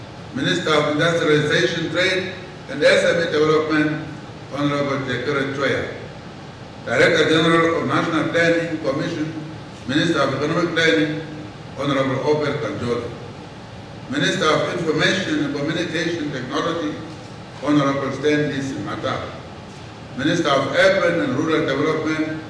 Minister of Industrialization, Trade and SME Development, Honorable Tjekero Tweya, Director General of National Planning Commission, Minister of Economic Planning, Honorable Obeth Kandjoze, Minister of Information and Communication Technology, Honorable Stanley Simataa, Minister of Urban and Rural Development,